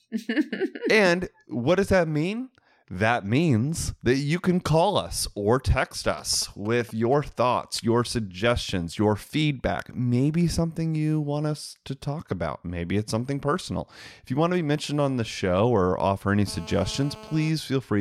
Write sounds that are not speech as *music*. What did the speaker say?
*laughs* and what does that mean? That means that you can call us or text us with your thoughts, your suggestions, your feedback, maybe something you want us to talk about. Maybe it's something personal. If you want to be mentioned on the show or offer any suggestions, please feel free